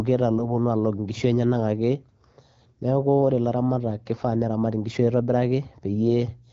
irbuketa loponu alok inkishu eyenak ake neku ore ilaramatak kifaa neramat inkishu aitobiraki peyie